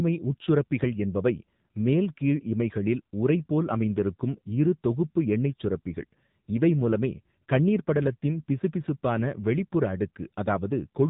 உட்சுரப்பிகள் என்பவை மேல், கீழ் இமைகளில் உறை போல் அமைந்திருக்கும் இரு தொகுப்பு எண்ணெய்ச் சுரப்பிகள், இவை மூலமே கண்ணீர் படலத்தின் பிசுபிசுப்பான வெளிப்புற அடுக்கு, அதாவது